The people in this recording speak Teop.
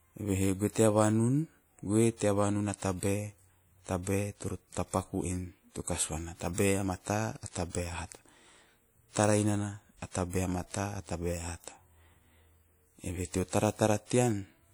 Evehe goe tea vanun, goe ta vanun a tabae toro tapaku en teo kasuana, a tabae a mate a tabae a hata. Taramana tabae a mata a tabae a hata. Taramana tabae a mata, tabae a hata. Evehe teo taratara